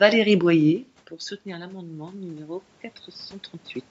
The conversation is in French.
Valérie Boyer, pour soutenir l’amendement numéro quatre cent trente-huit.